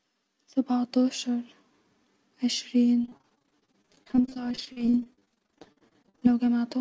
سبعتاشر-عشرين-خمسه وعشرين-لو جمعتهم